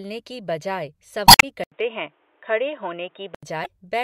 की बजाय सवारी करते हैं, खड़े होने की बजाय